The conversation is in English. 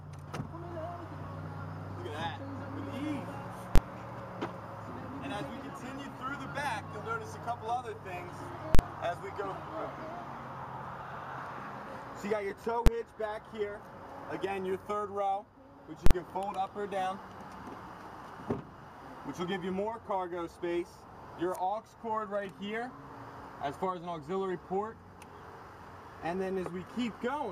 Look at that, with ease. And as we continue through the back, you'll notice a couple other things as we go through. So you got your tow hitch back here. Again, your third row, which you can fold up or down which will give you more cargo space. Your aux cord right here, as far as an auxiliary port. And then as we keep going,